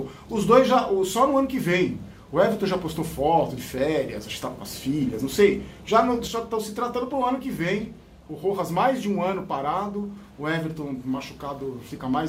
os dois já, só no ano que vem. O Everton já postou foto de férias, acho que está com as filhas, não sei. Já estão se tratando para o ano que vem. O Rojas mais de um ano parado, o Everton machucado fica mais